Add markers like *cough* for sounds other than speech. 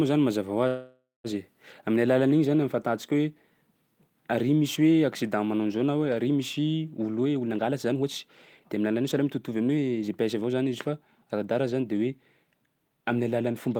moa zany mazava hoazy e, amin'ny alalan'igny ahafantarantsika hoe ary misy hoe accident manao an'izao na hoe ary misy olo hoe olo nangalatsy zany ohatsy de amin'ny alalan'iny sahalan'ny hoe mitovitovy amin'ny hoe GPS avao zany izy *noise* fa radara zany de hoe amin'ny alalan'ny fomba